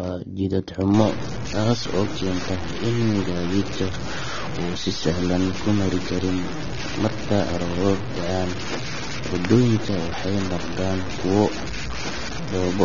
waa jidad xumo, taas oo keenta in gaadiidku uusan si sahlan ku mari karin. Marka roobab da’aan, wadooyinka waxay noqdaan kuwo dhoobo